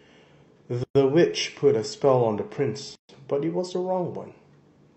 the witch put a spell on the prince but it was the wrong one